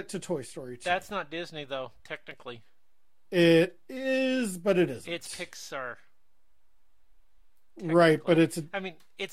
to Toy Story. 2. That's not Disney though, technically. It is, but it isn't. It's Pixar. Right, but it's. A, I mean, it's